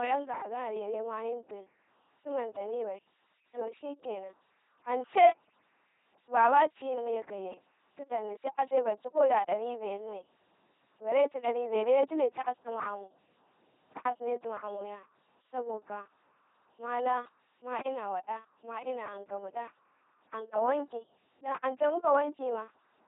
yan ka azahar ye ma yintimu ci mantani bai to shikenan ance baba ci yinnekaye ci tanni se ase bacci ko da dari biyar na bereciye cide ci astimu amu, ci asti mu amuya saboka ka mala ma ina waɗa ma ina anka buɗa anka buaɗun muka buradunma,